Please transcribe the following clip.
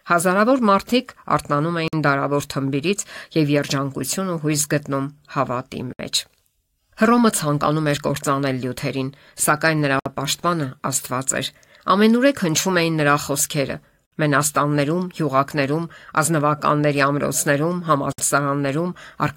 Հազարավոր մարդիկ արտանանում էին դարավոր թմբիրից եւ երջանկություն ու հույս գտնում հավատի մեջ։ Հռոմը ցանկանում էր կործանել Լյութերին, սակայն նրա պաշտպանը Աստված էր։ Ամենուրեք հնչում էին նրա խոսքերը՝ մենաստաններում, հյուղակներում, ազնվականների ամրոցներում, համալսարաններում,